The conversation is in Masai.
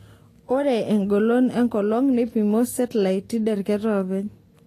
Ore engolon enkolong neipimo setilait derekt oopeny.